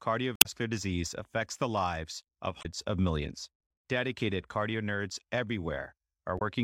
cardiovascular disease affects the lives of hundreds of millions. Dedicated cardio nerds everywhere are working